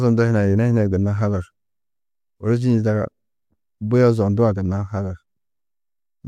nozundu hunã yê yina hunã yê gunna hadar, ôrozi-ĩ zaga bue zondu-ã gunna hadar,